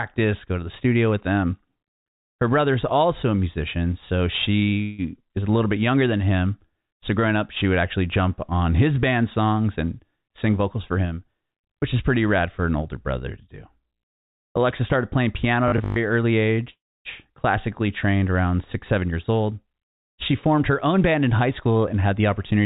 practice, go to the studio with them. Her brother's also a musician, so she is a little bit younger than him. So growing up, she would actually jump on his band songs and sing vocals for him, which is pretty rad for an older brother to do. Alexa started playing piano at a very early age, classically trained around six, seven years old. She formed her own band in high school and had the opportunity